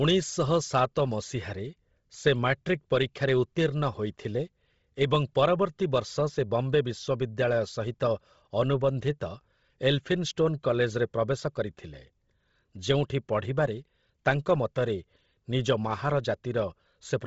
ଉଣେଇଶ ଶହ ସାତ ମସିହାରେ ସେ ମାଟ୍ରିକ ପରୀକ୍ଷାରେ ଉତ୍ତୀର୍ଣ୍ଣ ହୋଇଥିଲେ ଏବଂ ପରବର୍ତ୍ତୀ ବର୍ଷ ସେ ବମ୍ବେ ବିଶ୍ୱବିଦ୍ୟାଳୟ ସହିତ ଅନୁବନ୍ଧିତ ଏଲ୍‌ଫିନ୍‌ଷ୍ଟୋନ୍‌ କଲେଜରେ ପ୍ରବେଶ କରିଥିଲେ, ଯେଉଁଠି ପଢ଼ିବାରେ, ତାଙ୍କ ମତରେ, ନିଜ ମାହାର ଜାତିର ସେ